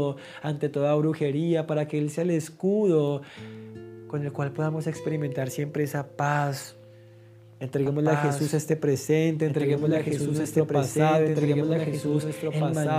ante toda brujería, para que Él sea el escudo con el cual podamos experimentar siempre esa paz Entreguémosle a Jesús este presente, entreguémosle a Jesús nuestro pasado, entreguémosle a Jesús el